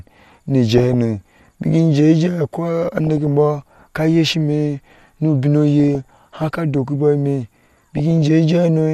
nejahenu biki dey jaihɛnu akwai anike bɔɔ ka yasemi nubi oyɛ han kadokibɔɔ imi biki jeŋjai henu